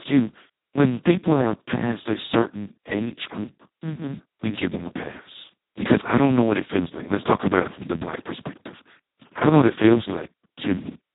you, when people are past a certain age group, mm-hmm. we give them a pass because I don't know what it feels like. And let's talk about it from the black perspective. I don't know what it feels like to